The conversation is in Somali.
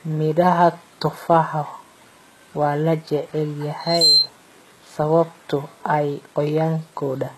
Midhaha tufaaxa waa la jecel yahay sababtoo ah qoyaan-kood.